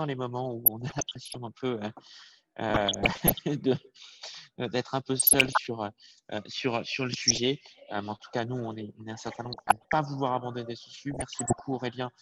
les moments où on a l'impression un peu euh, d'être un peu seul sur, euh, sur, sur le sujet. Euh, en tout cas, nous, on est, un certain nombre à ne pas vouloir abandonner ce sujet. Merci beaucoup, Aurélien,